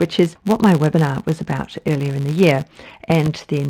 which is what my webinar was about earlier in the year. And then